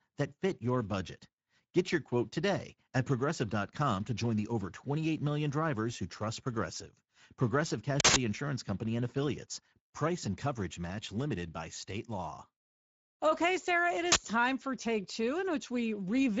that fit your budget. Get your quote today at progressive.com to join the over 28 million drivers who trust Progressive. Progressive Casualty Insurance Company and Affiliates. Price and coverage match limited by state law. Okay, Sarah, it is time for take two, in which we revisit